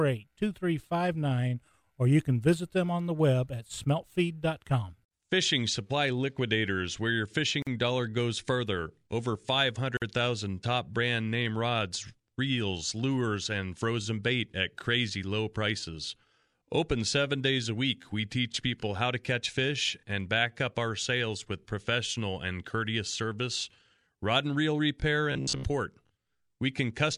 2359 or you can visit them on the web at smeltfeed.com. Fishing Supply Liquidators, where your fishing dollar goes further. Over 500,000 top brand name rods, reels, lures, and frozen bait at crazy low prices. Open seven days a week, we teach people how to catch fish and back up our sales with professional and courteous service, rod and reel repair, and support. We can custom